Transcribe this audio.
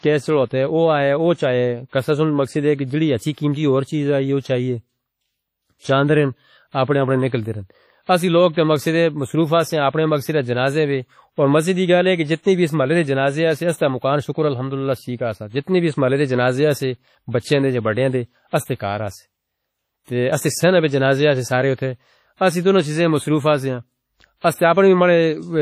سوٹکیس چڑھتے ہیں، اوہ آئے اوہ چاہیے۔ کساں دا مقصد ہے کہ جڑی اچھی کیمت کی اور چیز آئے اوہ چاہیے، چاندھ رہیں، آپنے آپنے نکل دے رہیں۔ اسی لوگ تا مقصدے مصروف آسن، اپنے مقصدے جنازے وی، اور مسجد دی گال ہے کہ جتنی بھی اس مالے دے جنازے آسن، اس دا مکان شکر الحمدللہ سی کا سا، جتنی بھی اس مالے دے جنازے آسن، بچے دے، بڑے دے، اس دے کار آسن۔ اسی سنہ دے جنازے آسن سارے اتھے، اسی دونوں چیزیں مصروف آسن۔ اس دے اپنے بڑے